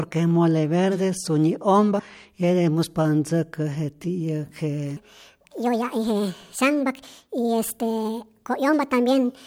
que je mole verde sunyi ompa, jete muspatä ntzäkä je ti'yäk je yoya'i je syanhpa'k, y estee koj 'yompa tambien